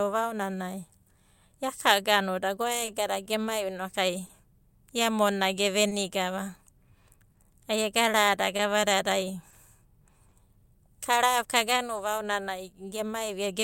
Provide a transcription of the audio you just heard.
va aonanai ia monina geveniga inoku ai ega rada gavadada kara ka gemai ge